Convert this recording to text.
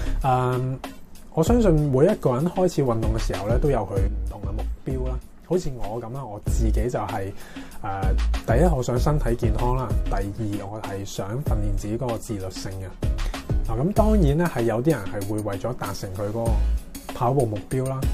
嗯，我相信每一個人開始運動嘅時候咧，都有佢唔同嘅目標啦。好似我咁啦，我自己就係誒第一，我想身體健康啦；第二，我係想訓練自己嗰個自律性嘅。嗱咁當然咧，係有啲人係會為咗達成佢嗰個跑步目標啦。